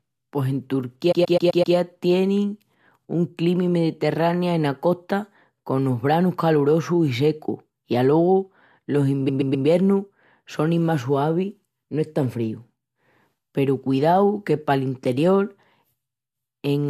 Pos en Turquía tienin una climi mediterrania ena costa conos branus calorosus i secu i alogu los iviernus sonin más suaves no es tan fríu. Peru cudiau que pal interiol, en